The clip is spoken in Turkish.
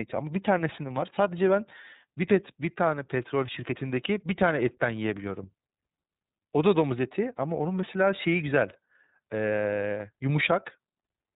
eti? Ama bir tanesinin var. Sadece ben bir pet bir tane petrol şirketindeki bir tane etten yiyebiliyorum. O da domuz eti ama onun mesela şeyi güzel. Ee, yumuşak.